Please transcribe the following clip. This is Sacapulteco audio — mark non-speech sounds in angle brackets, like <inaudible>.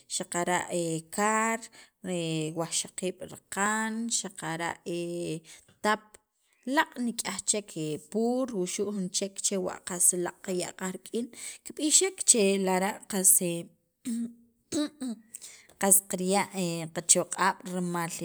xaqara' kar <hesitation> wajxaqiib' raqan xaqara' <hesitation> tap laaq' laaq' nik'yaj chek pur o jun chek chewa' laaq' qaya' qaj rik'in kib'ixek che lara' qas <hesitation> <noise> qas karya' qachoq'ab' rimal